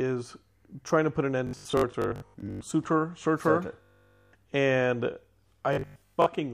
is trying to put an end to Surtur, mm-hmm. Sutur, Surtur, Surtur, and I fucking